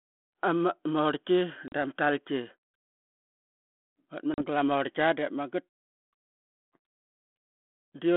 orlki da matalki utman glama